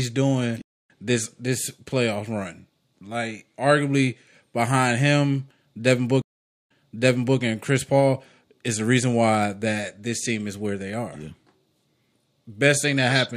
doing. This this playoff run, like arguably behind him, Devin Booker and Chris Paul is the reason why that this team is where they are. Yeah. Best thing that happened